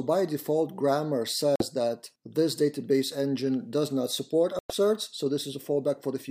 by default, grammar says that this database engine does not support upserts, so this is a fallback for the